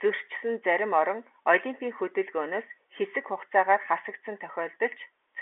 зөрчсөн зарим орон олимпын хөдөлгөөнөөс хэсэг хугацаагаар хасагдсан тохиолдол ч